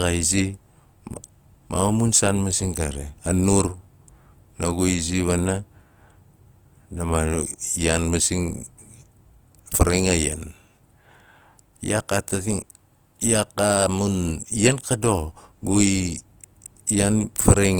xa izi, ma a mun saan masing kari, a nur naagu izi wana yaan masing faraxin a ian. Iyaaak at- aating, iyaak a mun ian ka doxo, gui yaan faraxin